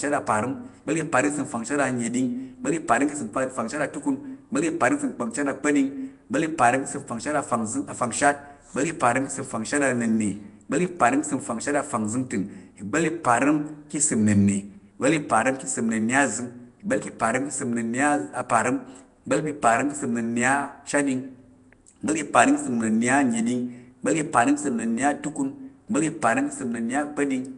aparəm. ìgba̱l pa̱ parəm ka̱ ìsəm fangshat ashatɗing. ìgba̱l pa̱ parəm ka̱ ìsəm fangshat manəɗing. ìgba̱l pa̱ parəm ka̱ ìsəm fangshat atukun. ìgba̱l pa̱ parəm ka̱ ìsəm fangshat akpa̱ɗing. ìgba̱l pa̱ parəm ka̱ ìsəm fangshat afangshat. ìgba̱l pa̱ parəm ka̱ ìsəm